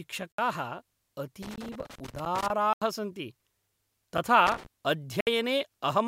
शिक्षकाः अतीव उदाराः सन्ति, तथा अध्ययने अहं